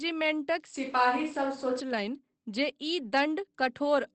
रेजीमेंटक सिपाहीसभ सोचलनि जे ई दण्ड कठोर